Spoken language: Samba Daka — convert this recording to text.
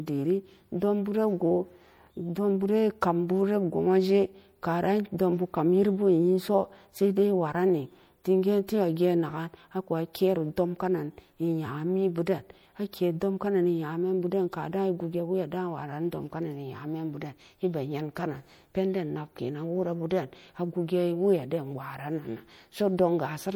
deri domburan go'o donbare kamburan gwa'anje karan donbu kam yiribo nyinso sadai inwarani dimge'enti ge'en nag'an akwa kero domka nan- i'nyamibuden ake domkanan-ni nyamem buden ka'ada'an egutge waya da'an waran domkanani nyamembuden ibe nyenkanan penden nak kenan worabu den aguge wayaden waran nan nan so donga